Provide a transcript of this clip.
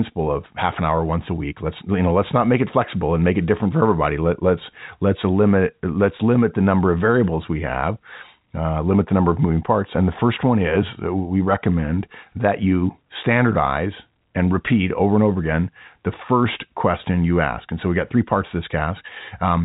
principle of half an hour once a week. Let's, you know, let's not make it flexible and make it different for everybody. Let, let's, let's limit, let's limit the number of variables we have. Uh, limit the number of moving parts. And the first one is uh, we recommend that you standardize and repeat over and over again the first question you ask. And so we got three parts of this task. Um,